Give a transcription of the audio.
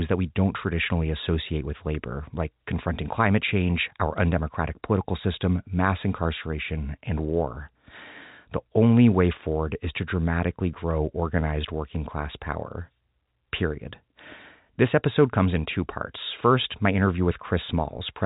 that we don't traditionally associate with labor, like confronting climate change, our undemocratic political system, mass incarceration, and war. The only way forward is to dramatically grow organized working class power. Period. This episode comes in two parts. First, my interview with Chris Smalls,